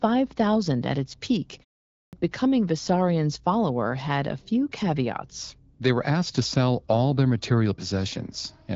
5,000 at its peak, but becoming Vissarion's follower had a few caveats. They were asked to sell all their material possessions